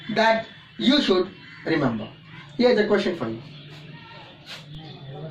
that you should remember. Here's a question for you.